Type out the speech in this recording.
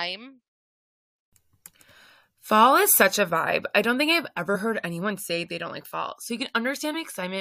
time? Fall is such a vibe. I don't think I've ever heard anyone say they don't like fall. So you can understand my excitement